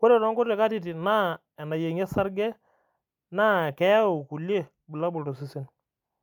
ore too nkuti katitin naa enayiengi osarg naa keyau kulie burlabul tosesen